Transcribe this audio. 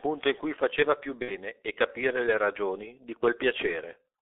punto in cui faceva più bene e capire le ragioni di quel piacere.